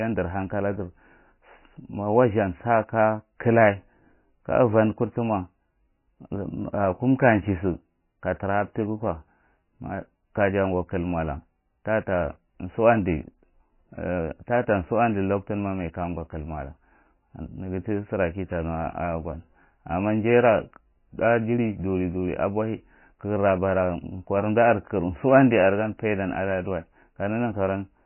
yadar hankala ghir ma wazah saka kilah ka uban kurtimo kumkamyeh chiasu ka tara afthegu kow kafa, guw kilmola tata suwandi a suwandi lauctinmamai kaja ngowa kilmola a noghi tisihra kita nuwakon ama jiyera dhajiri duri duri aboli kaghiral bara garda aria kaghirra suwandi argan faidan aduduwa